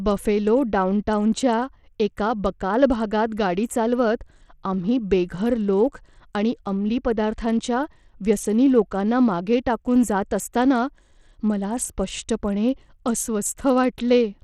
Buffalo डाउनटाउनच्या एका बकाल भागात गाडी चालवत आम्ही बेघर लोक आणि अमली पदार्थांच्या व्यसनी लोकांना मागे टाकून जात असताना मला स्पष्टपणे अस्वस्थ वाटले.